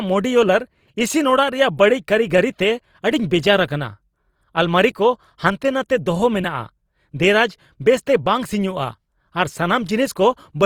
Modular ᱤᱥᱤᱱ ᱚᱲᱟᱜ ᱨᱮᱭᱟᱜ ᱵᱟᱹᱲᱤᱡ ᱠᱟᱹᱨᱤᱜᱚᱨᱤ ᱛᱮ ᱟᱹᱰᱤᱧ ᱵᱮᱡᱟᱨ ᱟᱠᱟᱱᱟ ᱾ ᱟᱞᱢᱟᱨᱤ ᱠᱚ ᱦᱟᱱᱛᱮᱼᱱᱟᱛᱮ ᱫᱚᱦᱚ ᱮᱢᱱᱟᱜᱼᱟ, ᱫᱮᱨᱟᱡᱽ ᱵᱮᱥ ᱛᱮ ᱵᱟᱝ ᱥᱤᱧᱚᱜᱼᱟ, ᱟᱨ ᱥᱟᱱᱟᱢ ᱡᱤᱱᱤᱥ ᱠᱚ